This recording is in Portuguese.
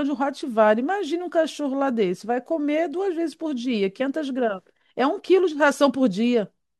um Rottweiler. Imagina um cachorro lá desse. Vai comer duas vezes por dia, 500 gramas. É um quilo de ração por dia.